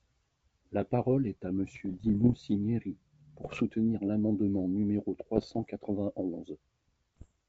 La parole est à Monsieur Dino Cinieri, pour soutenir l’amendement numéro trois cent quatre-vingt-onze.